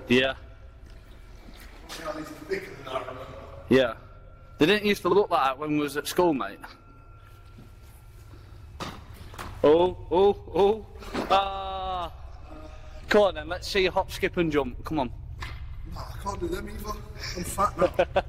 Yeah. Yeah. They didn't used to look like that when we was at school, mate. Oh, oh, oh. Ah. Come on then, let's see you hop, skip and jump. Come on. Nah, I can't do them either. I'm fat now.